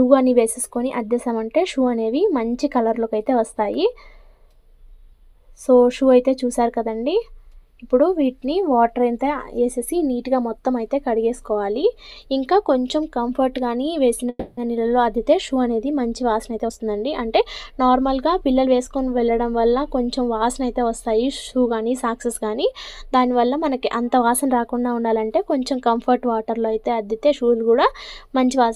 అని వేసేసుకొని అద్దేసామంటే షూ అనేవి మంచి కలర్లోకి అయితే వస్తాయి సో షూ అయితే చూసారు కదండి ఇప్పుడు వీటిని వాటర్ అంతా వేసేసి నీట్గా మొత్తం అయితే కడిగేసుకోవాలి ఇంకా కొంచెం కంఫర్ట్ కానీ వేసిన నీళ్ళలో అదితే షూ అనేది మంచి వాసన అయితే వస్తుందండి అంటే నార్మల్గా పిల్లలు వేసుకొని వెళ్ళడం వల్ల కొంచెం వాసన అయితే వస్తాయి షూ కానీ సాక్సెస్ కానీ దానివల్ల మనకి అంత వాసన రాకుండా ఉండాలంటే కొంచెం కంఫర్ట్ వాటర్లో అయితే అద్దితే షూలు కూడా మంచి వాసన